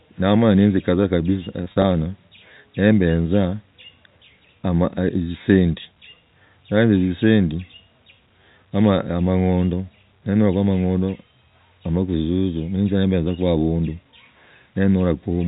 namala nitzikaza kabisa nambenza etzisendi ndayanza etzisenti, ama amang’ondo nanyolaku amang’ondo amaku zuzu ninzia nambezaku abundu ninyolakuu